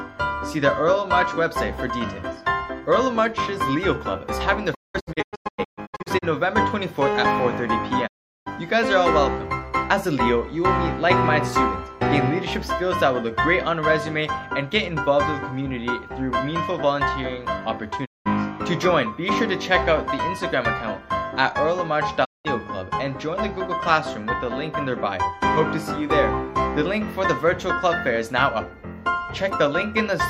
See the Earl of March website for details. Earl of March's Leo Club is having the first meeting today, Tuesday, November 24th at 4.30 p.m. You guys are all welcome. As a Leo, you will meet like-minded students leadership skills that will look great on a resume, and get involved with the community through meaningful volunteering opportunities. To join, be sure to check out the Instagram account at earlamarch.leo club and join the Google Classroom with the link in their bio. Hope to see you there. The link for the virtual club fair is now up. Check the link in the